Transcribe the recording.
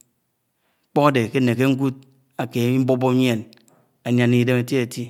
mkpò áde ké néké ṉkúdi ákáli nbọbo̱ mieṉ álian kè idém etiéti